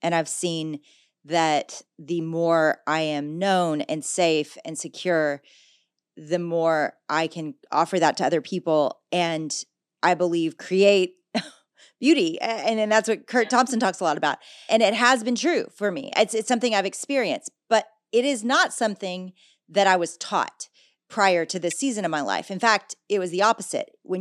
And I've seen that the more I am known and safe and secure, the more I can offer that to other people and I believe create beauty and, and that's what Kurt Thompson talks a lot about and it has been true for me it's, it's something I've experienced but it is not something that I was taught prior to this season of my life. In fact, it was the opposite. When